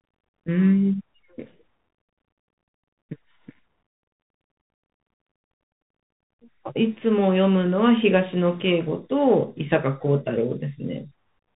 うん。いつも読むのは東野圭吾と伊坂幸太郎ですね。